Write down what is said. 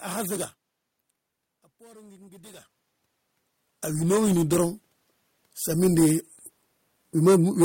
ahaŧi ga, a bboorin gingiti ga, a winoo wini doroŋ. Samindi wi ma